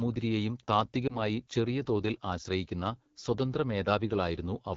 സാമൂതിരിയേയും താത്വികമായി ചെറിയ തോതിൽ ആശ്രയിക്കുന്ന സ്വതന്ത്രമേധാവികളായിരുന്നു